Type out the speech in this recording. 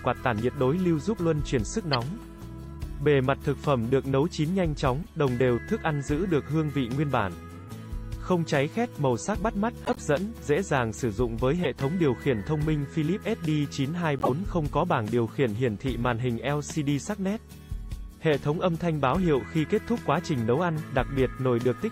quạt tản nhiệt đối lưu giúp luân chuyển sức nóng. Bề mặt thực phẩm được nấu chín nhanh chóng, đồng đều, thức ăn giữ được hương vị nguyên bản. Không cháy khét, màu sắc bắt mắt, hấp dẫn, dễ dàng sử dụng với hệ thống điều khiển thông minh Philips SD924 không có bảng điều khiển hiển thị màn hình LCD sắc nét. Hệ thống âm thanh báo hiệu khi kết thúc quá trình nấu ăn, đặc biệt nồi được tích